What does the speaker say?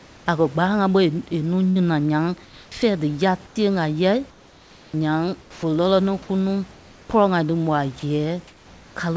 a kɛ̀ gbâlaŋ ɓé è núu nyìŋ naa ǹyaŋ fɛ̂ɛ dí yá tíyeŋ a yai, ǹyaŋ vé lɛ́lɛ ní kú núu pɔlɔ ŋa dí mò a gɛ́ɛ kàli